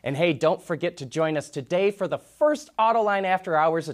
And hey, don't forget to join us today for the first Autoline After Hours of